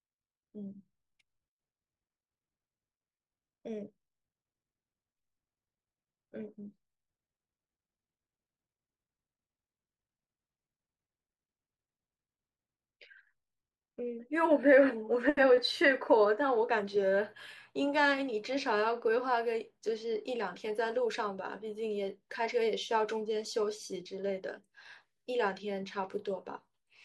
嗯嗯嗯嗯嗯，因为我没有我没有去过，但我感觉应该你至少要规划个就是一两天在路上吧，毕竟也开车也需要中间休息之类的，一两天差不多吧。